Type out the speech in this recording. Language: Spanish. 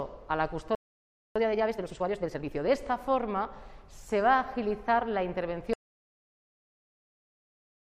a la custodia de llaves de los usuarios del servicio. De esta forma se va a agilizar la intervención